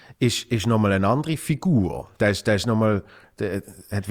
ist, ist nochmal eine andere Figur. Der, ist, der, ist noch mal, der hat